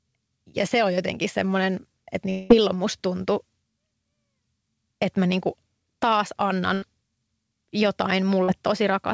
ja se on jotenkin semmoinen, että niin silloin musta tuntui, että mä niin kuin taas annan jotain mulle tosi rakasta